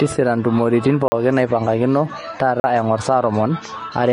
tisira ntumoritin pooki naipangakino taata eng'or saa tomon aare